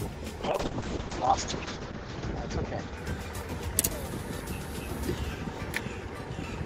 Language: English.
Oh, lost it. That's okay.